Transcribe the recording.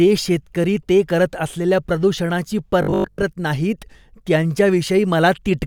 जे शेतकरी ते करत असलेल्या प्रदूषणाची पर्वा करत नाहीत, त्यांच्याविषयी मला